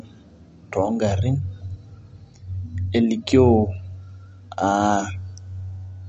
tongarin elikio na